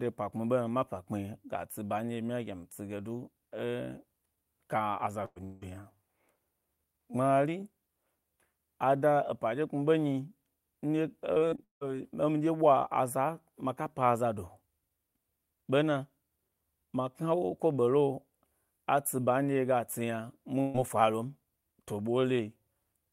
de ‘pa kpmi ɓe ma pa kpmi ya tsi ba ndye bmya gi mi tsi ge du e, ka-aza do yna, gbmari, ada epa ɗye kpmi ɓe nyi ndye e eh e miɗye ɓwa aza, maka pe azado ɓena ma knawo ko ɓelo atsi ba nɗye ga tsi yna, muhni mi mal on, to ɓole